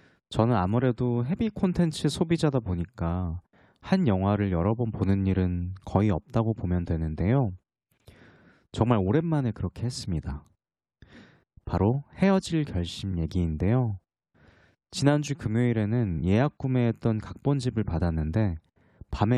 저는 아무래도 헤비 콘텐츠 소비자다 보니까 한 영화를 여러 번 보는 일은 거의 없다고 보면 되는데요. 정말 오랜만에 그렇게 했습니다. 바로 헤어질 결심 얘기인데요. 지난주 금요일에는 예약 구매했던 각본집을 받았는데 밤에